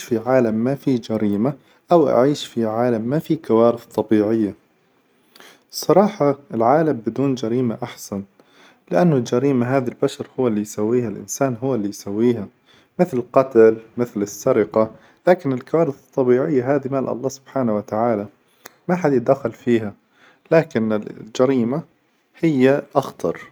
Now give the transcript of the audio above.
في عالم ما فيه جريمة أو أعيش في عالم ما فيه كوارث طبيعية؟ الصراحة العالم بدون جريمة أحسن، لأنه الجريمة هذي البشر هو إللي يسويها الإنسان هو إللي يسويها مثل: القتل، مثل السرقة، لكن الكوارث الطبيعية هذي من الله سبحانه وتعالى لا يدخل فيها، لكن الجريمة هي أخطر.